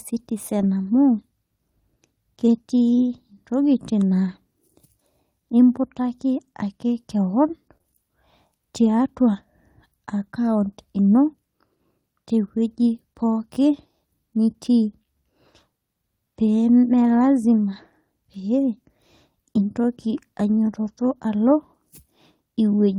citizen amu ketii tokitin naa imputaki ake kewon tiatua account Ino tewueji pooki. Nitii. pee image lasima pee intoki alo